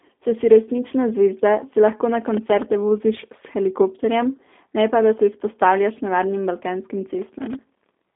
Če si resnična zvezda, se lahko na koncerte voziš s helikopterjem, ne pa da se izpostavljaš nevarnim balkanskim cestam.